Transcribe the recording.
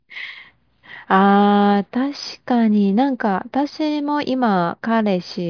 ああ、確かになんか私も今彼氏